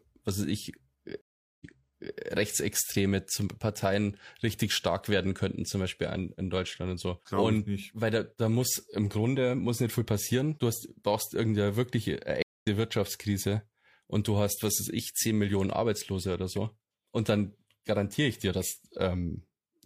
was weiß ich, rechtsextreme zum Parteien richtig stark werden könnten, zum Beispiel in, in Deutschland und so. Glaub und nicht. weil da, da muss im Grunde muss nicht viel passieren. Du hast, brauchst irgendeine wirkliche, äh, echte Wirtschaftskrise und du hast, was ist ich, 10 Millionen Arbeitslose oder so. Und dann garantiere ich dir, dass ähm,